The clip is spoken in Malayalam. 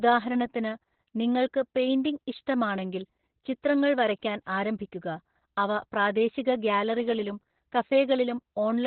ഉദാഹരണത്തിന്, നിങ്ങൾക്ക് പെയിന്റിംഗ് ഇഷ്ടമാണെങ്കിൽ ചിത്രങ്ങൾ വരയ്ക്കാൻ ആരംഭിക്കുക, അവ പ്രാദേശിക ഗാലറികളിലും കഫേകളിലും